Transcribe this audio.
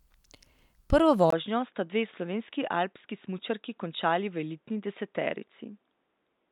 Prvo vožnjo sta dve slovenski alpski smučarki končali v elitni deseterici.